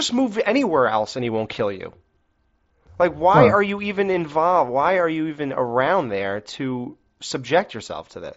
just move anywhere else, and he won't kill you. Like, why huh. are you even involved? Why are you even around there to subject yourself to this.